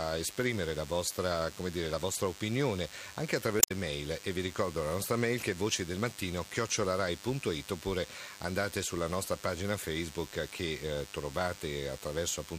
a esprimere la vostra, dire, la vostra opinione anche attraverso mail e vi ricordo la nostra mail che è voci del mattino chiocciolarai.it oppure andate sulla nostra pagina Facebook che eh, trovate attraverso appunto